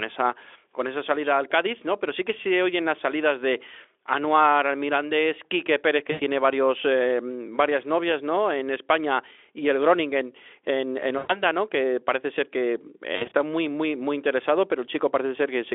esa, con esa salida al Cádiz, ¿no? Pero sí que se oyen las salidas de Anuar Almirandés, Quique Pérez, que tiene varios, eh, varias novias ¿no? en España, y el Groningen en, en, Holanda, ¿no? que parece ser que eh, está muy, muy, muy interesado, pero el chico parece ser que se